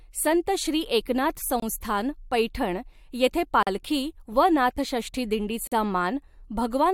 संत श्री एकनाथ संस्थान पैठण येथे पालखी व नाथषष्ठी दिंडीचा मान भगवानगड